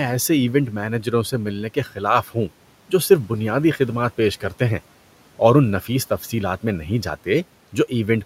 ایسے ایونٹ مینیجروں سے ملنے کے خلاف ہوں جو صرف بنیادی خدمات پیش کرتے ہیں اور ان نفیس تفصیلات میں نہیں جاتے جو ایونٹ